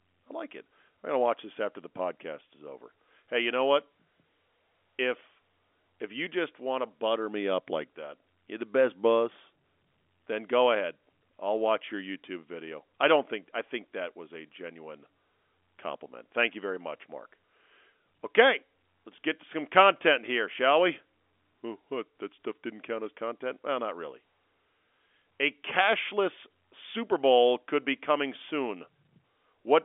I like it. I'm going to watch this after the podcast is over. Hey, you know what? If if you just want to butter me up like that, you're the best Buzz. then go ahead. I'll watch your YouTube video. I don't think I think that was a genuine compliment. Thank you very much, Mark. Okay, let's get to some content here, shall we? Oh, what? That stuff didn't count as content? Well, not really. A cashless Super Bowl could be coming soon. What